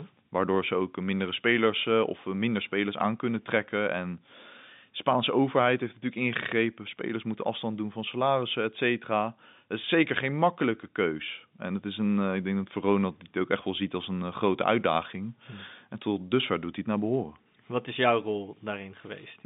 Waardoor ze ook mindere spelers eh, of minder spelers aan kunnen trekken. En de Spaanse overheid heeft natuurlijk ingegrepen. Spelers moeten afstand doen van salarissen, et cetera. Dat is zeker geen makkelijke keus. En het is een, eh, ik denk dat Verona dit ook echt wel ziet als een eh, grote uitdaging. Hmm. En tot dusver doet hij het naar behoren. Wat is jouw rol daarin geweest?